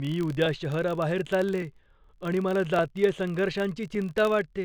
मी उद्या शहराबाहेर चालले आणि मला जातीय संघर्षांची चिंता वाटतेय.